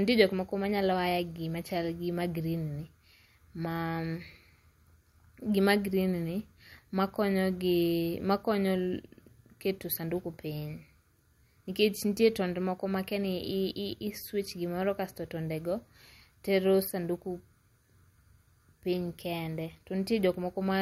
nitie jok moko manyalo hire gimachal gi ma green, gi ma green maa makonyogi pause makonyo keto sanduku piny nikech nitie tonde moko ma akia ni i switch gimoro kae to tondego tero sanduku piny kende to nitie jok moko